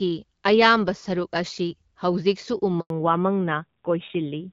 ꯑꯌꯥꯝꯕ ꯁꯔꯨꯛ ꯑꯁꯤ ꯍꯧꯖꯤꯛꯁꯨ ꯎꯃꯪ ꯋꯥꯃꯪꯅ ꯀꯣꯏꯁꯤꯜꯂꯤ꯫